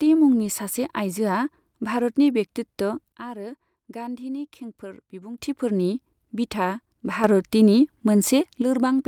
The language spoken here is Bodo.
मुंनि सासे आइजोआ, भारतनि व्यक्तित्व आरो गान्धीनि खेंफोर बिबुंथिफोरनि बिथा भारतीनि मोनसे लोरबां